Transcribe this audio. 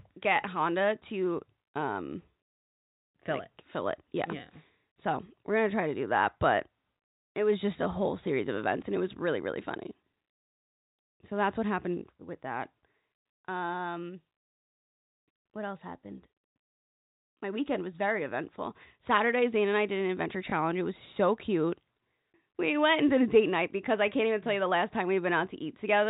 get Honda to um, fill like, it. Fill it, yeah. yeah. So we're gonna try to do that, but it was just a whole series of events, and it was really really funny. So that's what happened with that. Um, what else happened? my weekend was very eventful. Saturday, Zane and I did an adventure challenge. It was so cute. We went and did a date night because I can't even tell you the last time we've been out to eat together.